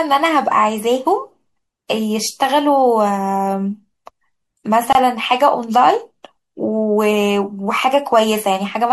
ان انا هبقى عايزاهم يشتغلوا آه، مثلا حاجه اونلاين و- وحاجه كويسه يعني حاجه